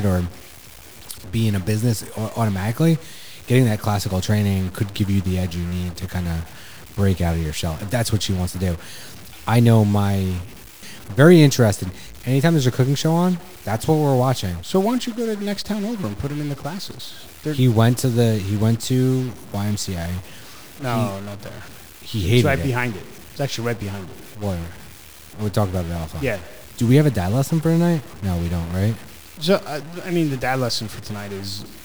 or be in a business automatically. Getting that classical training could give you the edge you need to kind of break out of your shell if that's what she wants to do. I know my very interested. Anytime there's a cooking show on, that's what we're watching. So why don't you go to the next town over and put them in the classes? They're, he went to the he went to YMCA. No, he, not there. He hated it's right it. behind it. It's actually right behind it. Where? I would talk about it offline. Yeah. Do we have a dad lesson for tonight? No, we don't, right? So uh, I mean, the dad lesson for tonight is